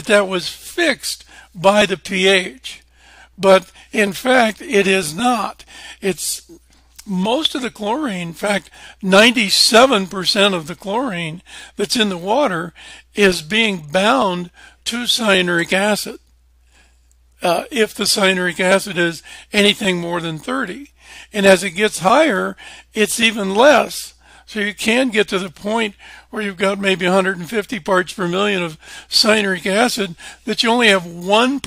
that was fixed by the pH. But in fact, it is not. It's most of the chlorine, in fact, 97% of the chlorine that's in the water is being bound to cyanuric acid. Uh, if the cyanuric acid is anything more than 30. And as it gets higher, it's even less. So you can get to the point where you've got maybe 150 parts per million of cyanuric acid that you only have 1%